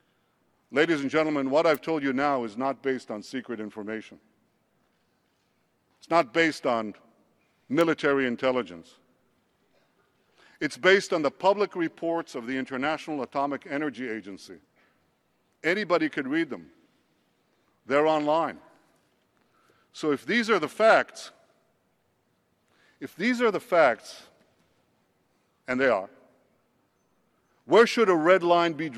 Ladies and gentlemen, what I've told you now is not based on secret information. It's not based on military intelligence. It's based on the public reports of the International Atomic Energy Agency. Anybody could read them. They're online. So if these are the facts, if these are the facts, and they are, where should a red line be